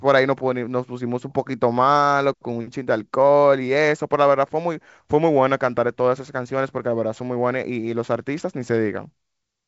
por ahí nos, poni- nos pusimos un poquito malo, con un chin de alcohol y eso, pero la verdad fue muy, fue muy bueno cantar todas esas canciones, porque la verdad son muy buenas y, y los artistas ni se digan.